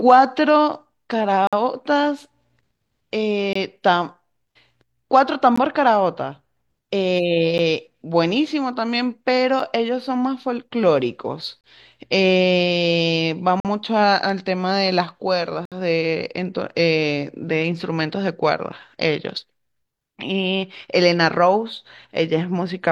Cuatro Caraotas Cuatro Tambor Caraota. Eh, buenísimo también, pero ellos son más folclóricos. Eh, va mucho a- al tema de las cuerdas, de, ento- eh, de instrumentos de cuerdas, ellos. Y Elena Rose, ella es música